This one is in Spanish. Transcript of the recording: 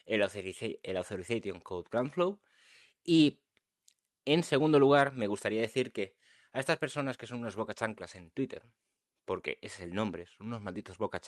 el, Authorization Code Flow, Y en segundo lugar, me gustaría decir que a estas personas que son unos boca chanclas en Twitter, porque ese es el nombre, son unos malditos boca